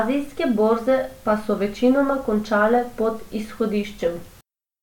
Azijske borze pa so večinoma končale pod izhodiščem.